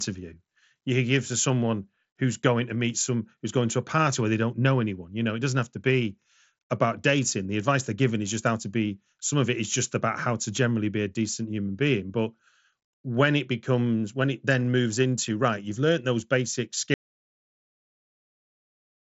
interview. You could give to someone who's going to meet some who's going to a party where they don't know anyone. You know, it doesn't have to be about dating. The advice they're given is just how to be, some of it is just about how to generally be a decent human being. But when it becomes, when it then moves into, right, you've learned those basic skills,